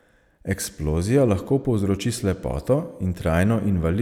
Eksplozija lahko povzroči slepoto in trajno